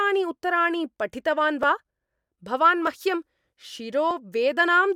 उत्तराणि पठितवान् वा? भवान् मह्यं शिरोवेदनां